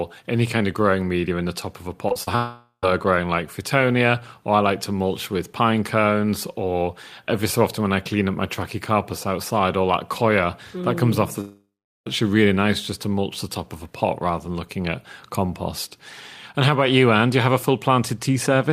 any kind of growing medium in the top of a pot. So I low growing like Fittonia, or I like to mulch with pine cones, or every so often when I clean up my Trachycarpus outside, or that coir mm. that comes off the actually really nice just to mulch the top of a pot rather than looking at compost. And how about you, Anne? Do you have a full planted tea service?